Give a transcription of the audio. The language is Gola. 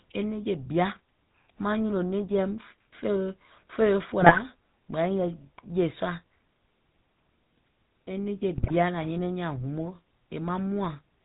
e nɛ̀ŋje bìa, mùŋ naŋ nyùnò nɛ̀ŋjeɛ̀ fòiŋ weè fòlà mùŋ yàiŋ yɛi jè sùà. E nɛ̀ŋje bìa nàŋ nyɛnɛŋ nyaàŋ hùmoo yèè maŋ mùàŋ.